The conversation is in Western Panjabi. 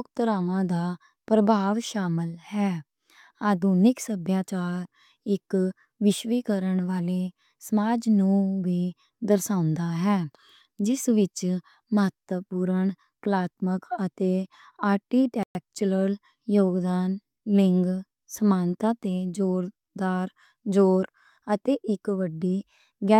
کتھاؤں دا پرابھاوش شامل ہے۔ آدھونک ثقافت اک وشوی کرن والے سماج نوں وی درساوندا ہے جس وچ مہتوپورن کلاتمک اتے آرٹی ٹیکچرل یوگدان، لِنگ سمانتا تے زوردار زور، اتے اک وڈی غیر